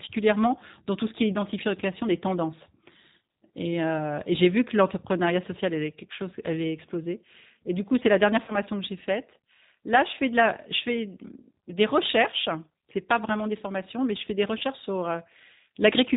particulièrement dans tout ce qui est identification des tendances. Et, et j'ai vu que l'entrepreneuriat social, elle est quelque chose, elle est explosée. Et du coup, c'est la dernière formation que j'ai faite. Là, je fais de la, je fais des recherches. C'est pas vraiment des formations, mais je fais des recherches sur l'agriculture